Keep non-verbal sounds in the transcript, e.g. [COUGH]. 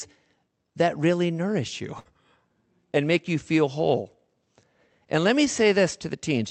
that really nourish you [LAUGHS] and make you feel whole. And let me say this to the teens